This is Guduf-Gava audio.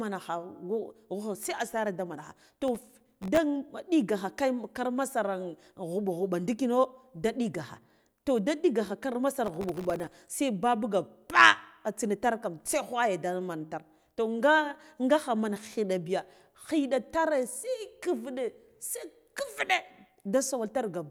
makha se asara daman na to da ɗigaha kay karan masara ngu nghuɓa nguɓo ndikino da nigakha toh da ɗigakha kar masara ba se babuga pa atsina tar kan se ghwaya daman tir toh nga ngakhaman khiɗa biya khiɗa tare se akviɗe se khiviɗe de sawal tar